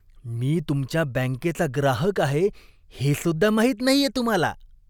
मी तुमच्या बँकेचा ग्राहक आहे, हेसुद्धा माहीत नाहीये तुम्हाला?